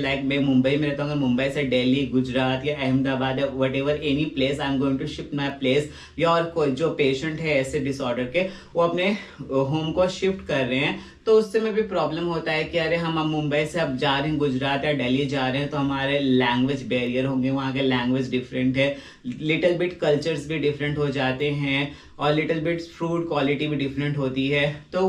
like मैं मुंबई में रहता हूँ मुंबई से दिल्ली गुजरात या अहमदाबाद या whatever any place I am going to shift my place या और कोई जो पेशेंट है ऐसे डिसऑर्डर के वो अपने होम को शिफ्ट कर रहे हैं तो उससे में भी प्रॉब्लम होता है कि अरे हम अब मुंबई से अब जा रहे हैं गुजरात या दिल्ली जा रहे हैं तो हमारे लैंग्वेज बैरियर होंगे वहाँ के लैंग्वेज डिफरेंट है लिटिल बिट कल्चर्स भी डिफरेंट हो जाते हैं और लिटिल बिट फ्रूड क्वालिटी भी डिफरेंट होती है तो